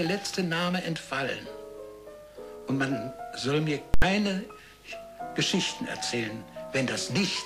der letzte Name entfallen. Und man soll mir keine Geschichten erzählen, wenn das nicht